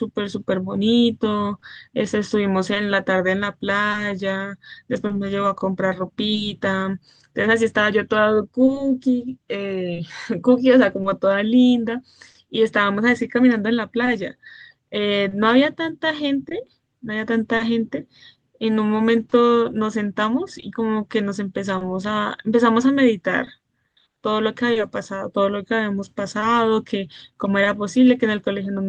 súper, súper bonito, este, estuvimos en la tarde en la playa, después me llevó a comprar ropita, entonces así estaba yo toda cookie, eh, cookie, o sea, como toda linda, y estábamos así caminando en la playa. Eh, no había tanta gente, no había tanta gente, en un momento nos sentamos y como que nos empezamos a, empezamos a meditar todo lo que había pasado, todo lo que habíamos pasado, que cómo era posible que en el colegio no